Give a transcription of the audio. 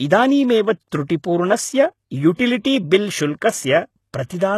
इदानीमेव त्रुटिपूर्णस्य utility bill शुल्कस्य प्रतिदानं